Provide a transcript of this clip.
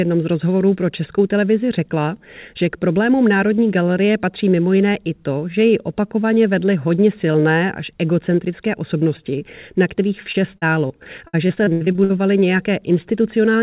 jednom z rozhovorů pro Českou televizi řekla, že k problémům Národní galerie patří mimo jiné i to, že ji opakovaně vedly hodně silné až egocentrické osobnosti, na kterých vše stálo a že se nevybudovaly nějaké institucionální